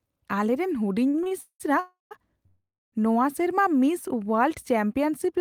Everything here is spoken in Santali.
! ᱟᱞᱮᱨᱮᱱ ᱦᱩᱰᱤᱧ ᱢᱤᱥᱨᱟ ᱱᱚᱣᱟ ᱥᱮᱨᱢᱟ ᱢᱤᱥ ᱳᱣᱟᱨᱞᱰ ᱪᱮᱢᱯᱤᱭᱚᱱᱥᱤᱯ